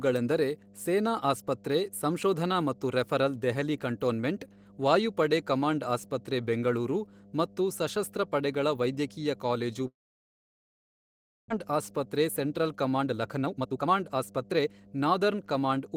ಅವುಗಳೆಂದರೆ ಸೇನಾ ಆಸ್ಪತ್ರೆ ಸಂಶೋಧನಾ ಮತ್ತು ರೆಫರೆಲ್ ದೆಹಲಿ ಕಂಟೋನ್ಮೆಂಟ್ ವಾಯುಪಡೆ ಕಮಾಂಡ್ ಆಸ್ಪತ್ರೆ ಬೆಂಗಳೂರು ಮತ್ತು ಸಶಸ್ತ್ರ ಪಡೆಗಳ ವೈದ್ಯಕೀಯ ಕಾಲೇಜು ಕಮಾಂಡ್ ಆಸ್ಪತ್ರೆ ಸೆಂಟ್ರಲ್ ಕಮಾಂಡ್ ಲಖನೌ ಮತ್ತು ಕಮಾಂಡ್ ಆಸ್ಪತ್ರೆ ನಾದರ್ನ್ ಕಮಾಂಡ್